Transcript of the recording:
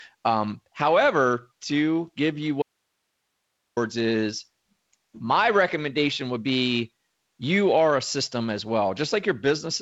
Um, however, to give you what towards is my recommendation would be you are a system as well. Just like your business